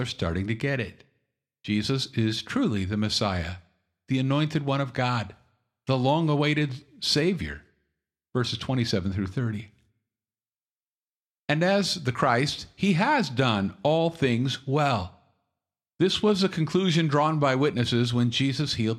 are starting to get it. Jesus is truly the Messiah, the anointed one of God, the long awaited Savior. Verses 27 through 30. And as the Christ, he has done all things well. This was a conclusion drawn by witnesses when Jesus healed